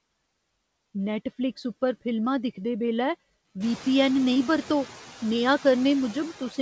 Netflix उप्पर फिल्मां दिखदे बेल्लै वीपीऐन्न नेईं बरतो। नेहा करने मूजब तुसें गी